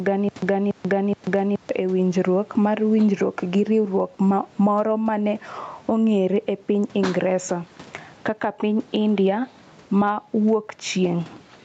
e winjruok mar winjruok gi riwruok moro ma ne ong’ere e piny Ingresa. kaka piny India ma Wuokchieng’.